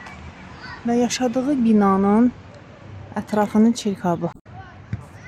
və yaşadığı binanın ətrafının çirkabı.